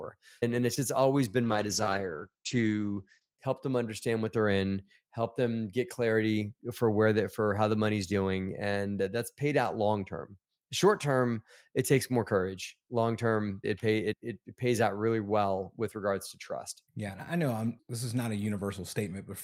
and and it's just always been my desire to help them understand what they're in, help them get clarity for where that for how the money's doing, and that's paid out long term. Short term, it takes more courage. Long term, it pay it, it pays out really well with regards to trust. Yeah, I know I'm, this is not a universal statement, but